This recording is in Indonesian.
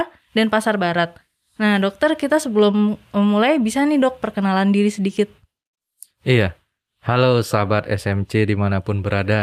dan Pasar Barat. Nah, dokter kita sebelum mulai bisa nih dok perkenalan diri sedikit. Iya. Halo sahabat SMC dimanapun berada